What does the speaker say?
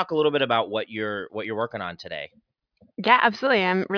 talk a little bit about what you're what you're working on today. Yeah, absolutely. I'm really